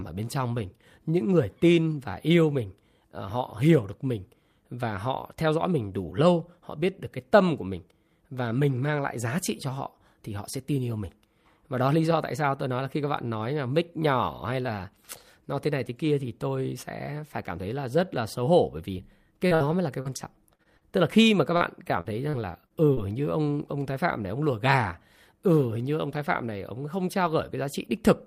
ở bên trong mình những người tin và yêu mình ờ, họ hiểu được mình và họ theo dõi mình đủ lâu họ biết được cái tâm của mình và mình mang lại giá trị cho họ thì họ sẽ tin yêu mình và đó lý do tại sao tôi nói là khi các bạn nói là mic nhỏ hay là nó thế này thế kia thì tôi sẽ phải cảm thấy là rất là xấu hổ bởi vì cái đó mới là cái quan trọng tức là khi mà các bạn cảm thấy rằng là ừ như ông ông thái phạm này ông lùa gà ừ như ông thái phạm này ông không trao gửi cái giá trị đích thực